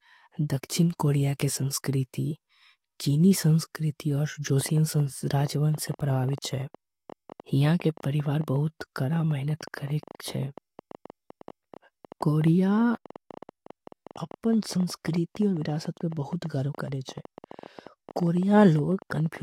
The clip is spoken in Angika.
दक्षिण कोरिया के संस्कृति चीनी संस्कृति आऊ रसियन। राज वंश से काफी प्रभावित छीये यहां के लोग। काफी मेहनत करे छे यहां के लोग अपन संस्कृति। आऊ विरासत में गर्व करे छे कोरिया लोग बहुत। अच्छा